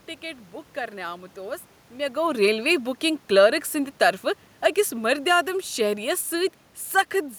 ticket book کرنہٕ آمت اوس، مےٚ گوٚو ریلوے بکنگ کلرک سٕنٛد طرفہٕ أکس مٔردِ آدٕم شہریس سۭتۍ سخٕت